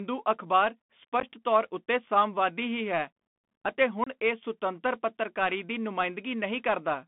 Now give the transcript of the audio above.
ਹਿੰਦੂ' ਅਖ਼ਬਾਰ ਸਪੱਸ਼ਟ ਤੌਰ ਉੱਤੇ ਸਾਮਵਾਦੀ ਹੀ ਹੈ ਅਤੇ ਹੁਣ ਇਹ ਸੁਤੰਤਰ ਪੱਤਰਕਾਰੀ ਦੀ ਨੁਮਾਇੰਦਗੀ ਨਹੀਂ ਕਰਦਾ।